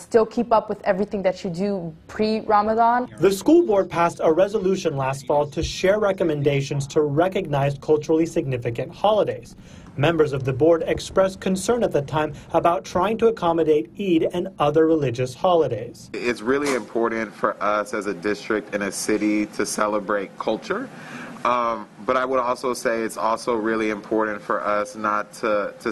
still keep up with everything that you do pre-Ramadan. The school board passed a resolution last fall to share recommendations to recognize culturally significant holidays. Members of the board expressed concern at the time about trying to accommodate Eid and other religious holidays. It's really important for us as a district and a city to celebrate culture. Um, but I would also say it's also really important for us not to, to